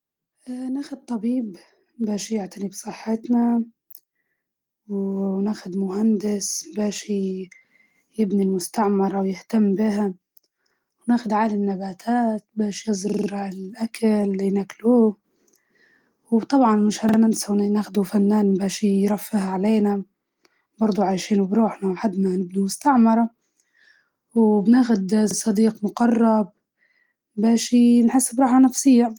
نأخذ طبيب باش يهتم بصحتنا، ومهندس باش يبني المستعمرة، وعالم نبات باش يزرع الأكل، وفنان باش يرفه علينا، وصديق مقرب باش نحس بالراحة النفسية، وما نحسش